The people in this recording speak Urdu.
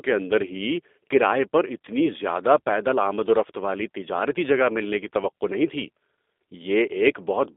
کے اندر ہی کرایے پر اتنی زیادہ پیدل آمد و رفت والی تجارتی جگہ ملنے کی توقع نہیں تھی – یہ ایک بہت